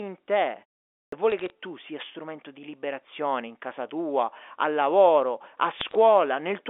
in te e vuole che tu sia strumento di liberazione in casa tua, al lavoro, a scuola, nel tuo